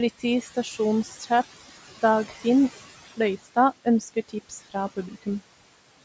Politistasjonssjef Dagfinn Fløystad ønsker tips fra publikum.